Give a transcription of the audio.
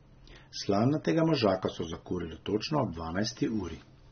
Slamnatega možaka so zakurili točno ob dvanajsti uri.